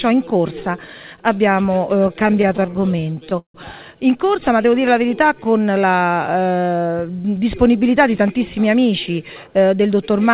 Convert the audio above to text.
in corsa abbiamo eh, cambiato argomento. In corsa, ma devo dire la verità, con la eh, disponibilità di tantissimi amici eh, del dottor